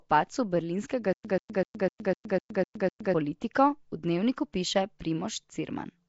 padcu berlinskega politiko, v Dnevniku piše Primož Cirman.